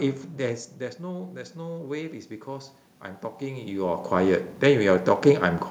if there is there's no there's no wave is because I'm talking you're quiet then when you're talking I'm